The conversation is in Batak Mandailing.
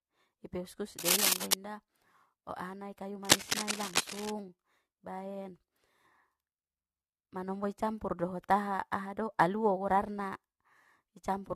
ipe uskus dei anggo inda ahanai kayu manis nai langsung baen. Manombo i campur dohot aha ahado aluo golarna, i campur